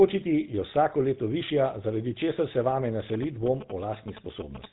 preskočiti, je vsako leto višja, zaradi česar se vame naseli dvom o lastni sposobnosti.